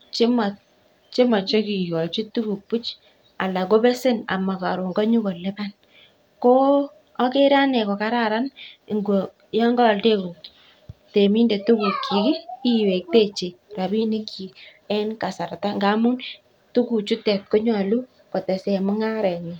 chebesenii koraa akeree keliban